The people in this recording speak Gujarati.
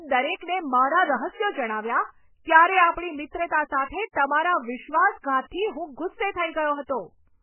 દરેકને મારા રહસ્યો જણાવ્યા ત્યારે આપણી મિત્રતા સાથે તમારા વિશ્વાસઘાતથી હું ગુસ્સે થઈ ગયો હતો.